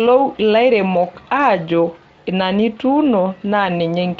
lairemok ajo ina nituuno na ninye